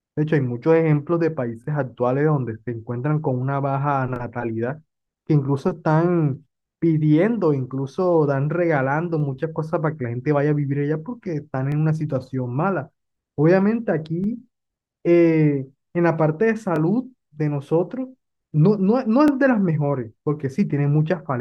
De hecho, hay muchos ejemplos de países actuales donde se encuentran con una baja natalidad, que incluso están pidiendo, incluso dan regalando muchas cosas para que la gente vaya a vivir allá porque están en una situación mala. Obviamente aquí eh, en la parte de salud de nosotros, no, no, no es de las mejores, porque sí, tiene muchas